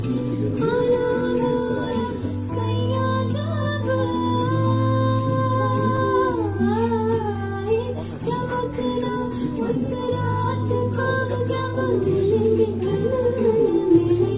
चमकना उस